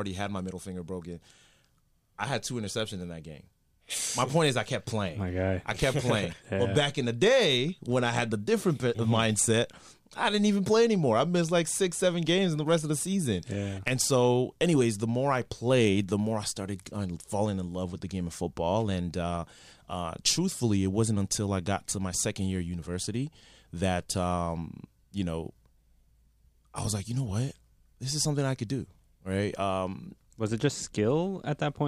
already had my middle finger broken. I had two interceptions in that game. My point is, I kept playing. My guy, I kept playing. yeah. But back in the day, when I had the different mm-hmm. mindset, I didn't even play anymore. I missed like six, seven games in the rest of the season. Yeah. And so, anyways, the more I played, the more I started uh, falling in love with the game of football. And uh, uh, truthfully, it wasn't until I got to my second year university that, um, you know, I was like, you know what? This is something I could do. Right. Um, was it just skill at that point